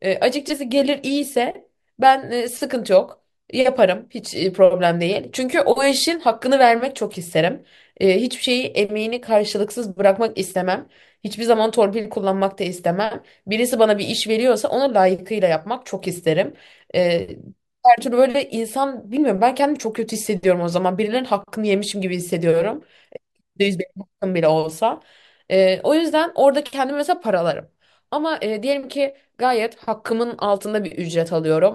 E, açıkçası gelir iyiyse ben e, sıkıntı yok. Yaparım hiç e, problem değil. Çünkü o işin hakkını vermek çok isterim. E, hiçbir şeyi emeğini karşılıksız bırakmak istemem. Hiçbir zaman torpil kullanmak da istemem. Birisi bana bir iş veriyorsa onu layıkıyla yapmak çok isterim. Ee, her türlü böyle insan bilmiyorum ben kendimi çok kötü hissediyorum o zaman. Birilerinin hakkını yemişim gibi hissediyorum. %100 benim hakkım bile olsa. Ee, o yüzden orada kendimi mesela paralarım. Ama e, diyelim ki gayet hakkımın altında bir ücret alıyorum.